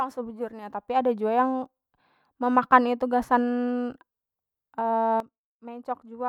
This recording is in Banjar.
pang sebujurnya tapi ada jua yang memakan itu gasan mencok jua